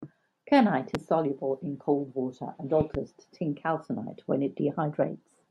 Kernite is soluble in cold water and alters to tincalconite when it dehydrates.